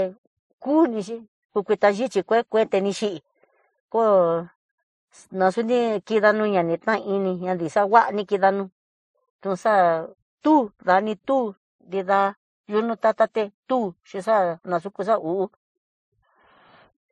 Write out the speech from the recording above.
kunixhi oyutaxhichi kue kue tenexhi koo nayuni kida ñoiu na ni taini na ni xanguani, kidanu nuxa tú nadi tu nida yuno tataté tu na kixe xa hú.